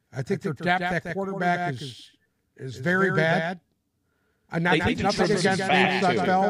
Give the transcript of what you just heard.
I think their depth at quarterback is is very bad. Uh, not to, nothing against Nate Sudfeld,